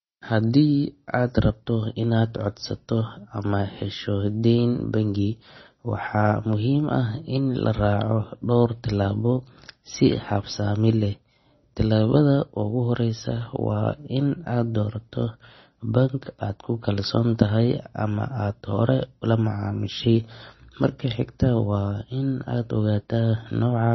Haddii aad rabto inaad codsato ama hesho deyn bangi, waxaa muhiim ah in la raaco dhowr tillaabo si habsami leh. Tillaabada ugu horreysa waa in aad doorato bank aad ku kalsoon tahay ama aad horey ula macaamishay. Marka xigta waa in aad ogaataa nooca